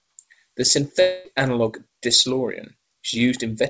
The synthetic analogue Deslorelin is used in